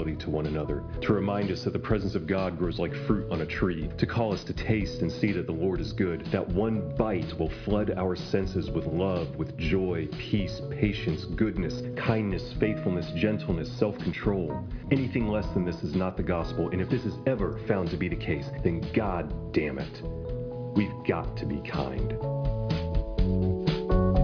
to one another, to remind us that the presence of God grows like fruit on a tree, to call us to taste and see that the Lord is good, that one bite will flood our senses with love, with joy, peace, patience, goodness, kindness, faithfulness, gentleness, self control. Anything less than this is not the gospel, and if this is ever found to be the case, then God damn it. We've got to be kind.